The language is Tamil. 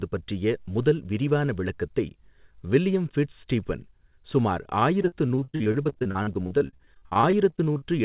பற்றிய முதல் விரிவான விளக்கத்தை வில்லியம் ஃபிட்ஸ் ஸ்டீபன் சுமார் ஆயிரத்து நூற்று எழுபத்து நான்கு முதல் ஆயிரத்து நூற்று